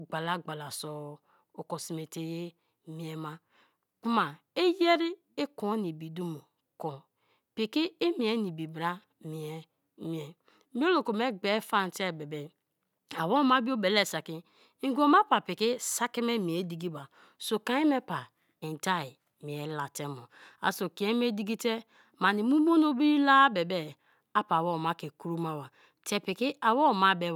gbala gbala so oko sme te ye mie ma kmai yeri ikon na ibi dumo kon, piki imie na ibi bra mie mie, me oloko me gbee faan te bebe a woma bio bele saki ngioma pa saki me mie idikiba so kàén me ba rende mie la te mo; aso kein me diki te mani mu mono biri la bebe a pa a woma ke kromaba to pike a wama be